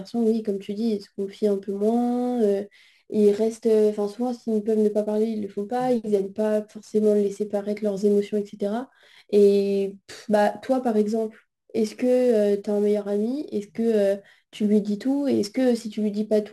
garçons, oui, comme tu dis, ils se confient un peu moins. euh, ils restent, euh, enfin, souvent, s'ils peuvent ne pas parler, ils le font pas. Ils n'aiment pas forcément laisser paraître leurs émotions, etc. Et pff, bah, toi, par exemple, est-ce que tu as un meilleur ami? Est-ce que euh, tu lui dis tout? Et est-ce que si tu lui dis pas tout,